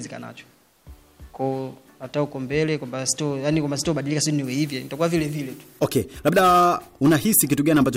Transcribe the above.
nacho kwa hata huko mbele kwamba sito yani kwamba badilika sio niwe hivi nitakuwa vile vile tu okay labda unahisi kitu gani ambacho